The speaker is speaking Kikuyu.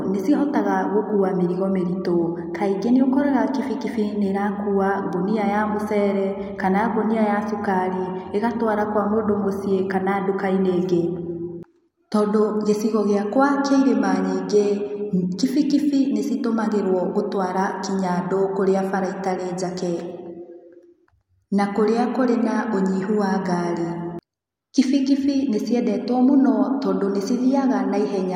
nĩ cihotaga gũkuwa mĩrigo mĩritũ. Kaingĩ nĩ ũkoraga kibikibi nĩ ĩrakuwa ngũnia ya mũcere, kana ngũnia ya cukari, ĩgatwara kwa mũndũ mũciĩ kana nduka-inĩ ĩngĩ. Tondũ gĩcigo gĩakwa kĩ irĩma nyingĩ, kibikibi nĩ citumagĩrwo gũtwara kinya andũ kũrĩa bara itarĩ njake, na kũrĩa kũrĩ na ũnyihu wa ngari. Kibikibi nĩ ciendetwo mũno tondũ nĩ cithiaga naihenya